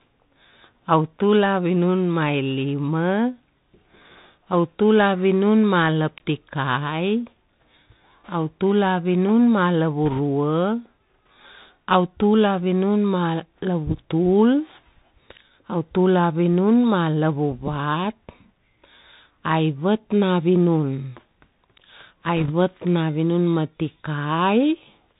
autula vinunma ilima, autula vinunma laptikai, autula vinun ma lavurua, autula vinun ma lavutul, autula vinun ma lavuvat, aivat na vinun. Aivat na vinun ma tikai,